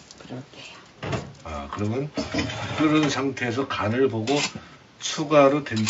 그럴게요. 아 그러면 끓은 상태에서 간을 보고 추가로 된장을